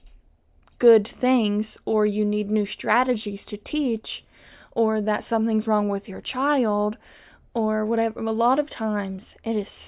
good things or you need new strategies to teach or that something's wrong with your child or whatever. A lot of times it is